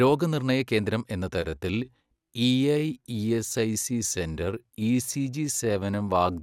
രോഗനിർണയകേന്ദ്രം എന്ന തരത്തിൽ EIESIC centre ECG സേവനം